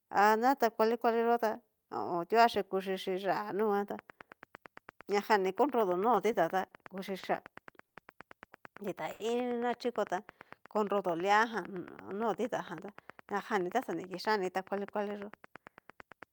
an ta kuali kuali yó ta otuaxhi kuxhixi yá a nrunguan tá, ñajan ni korodo no ditá ta kuxhixhia dita inini na xhiko ta konrodo lia jan no dikta jan ta najani ta xa ni kixhani ta kuali kuali yó.